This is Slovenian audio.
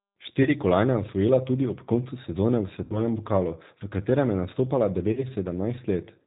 Štiri kolajne je osvojila tudi ob koncu sezone v svetovnem pokalu, v katerem je nastopala debelih sedemnajst let.